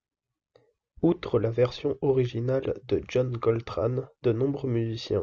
Outre la version originale de John Coltrane, de nombreux musiciens